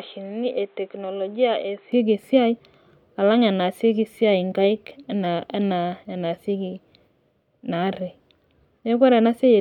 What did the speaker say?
mashinini etekinolojia esieki esiai alang' enasieki esiai inkaik enaa enasieki naari ,neeku ore esiai